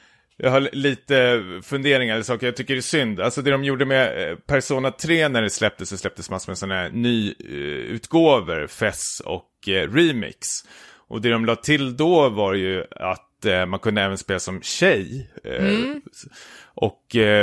Jag har lite funderingar eller saker jag tycker det är synd. Alltså det de gjorde med eh, Persona 3 när det släpptes så släpptes massor med sådana här nyutgåvor, eh, Fess och eh, Remix. Och det de la till då var ju att eh, man kunde även spela som tjej. Eh, mm. Och eh,